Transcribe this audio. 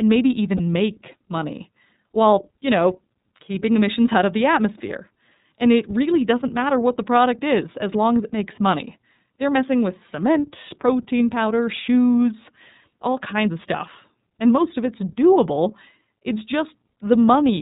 and maybe even make money, while, you know, keeping emissions out of the atmosphere. And it really doesn't matter what the product is as long as it makes money. They're messing with cement, protein powder, shoes, all kinds of stuff. And most of it's doable, it's just the money